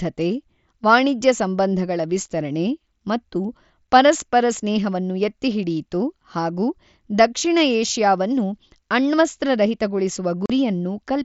ಬದ್ಧತೆ, ವಾಣಿಜ್ಯ ಸಂಬಂಧಗಳ ವಿಸ್ತರಣೆ ಮತ್ತು ಪರಸ್ಪರ ಸ್ನೇಹವನ್ನು ಎತ್ತಿ ಹಿಡಿಯಿತು ಹಾಗೂ ದಕ್ಷಿಣ ಏಷ್ಯಾವನ್ನು ಅಣ್ವಸ್ತ್ರ ರಹಿತಗೊಳಿಸುವ ಗುರಿಯನ್ನು